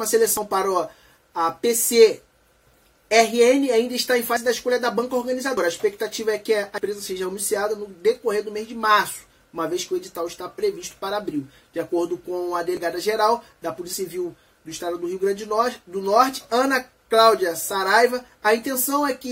seleção para a PC RN ainda está em fase da escolha da banca organizadora. A expectativa é que a empresa seja anunciada no decorrer do mês de março, uma vez que o edital está previsto para abril. De acordo com a delegada-geral da Polícia Civil do Estado do Rio Grande do Norte, Ana Cláudia Saraiva, a intenção é